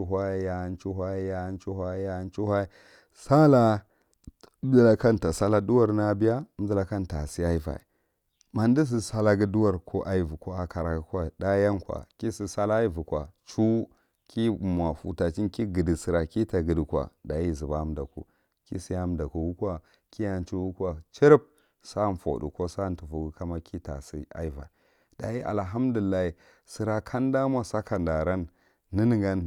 charhu ya a chauhu ya a chauhu ya a chauhu salaka umdu lakan ta salllah ɗanwarne abeya umdulakan tasi ava madi zin sallah ghi ɗuwar thuh yan know ko ava ko chuw ki mo puwta chin kiguch fir akita gudiko dachi yezuba ako dukuku kisiye a dakkunako kiya cheuhu chirib sa farthu ko satufu kama kitasi ava ɗaye allahandullah sira kamɗa mo sakan da aran nenegan